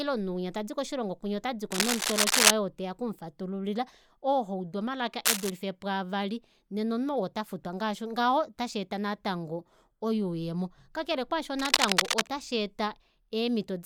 ile omunhu unya tadi koshilongo shinya otadiko nomutoloki waye ou teya okumufatululila oo haudu omalaka edulife pwaavali nena omunhu ou otafutwa ngaho otasheeta natango oyuuyemo kakele kaasho natango otasheeta eemito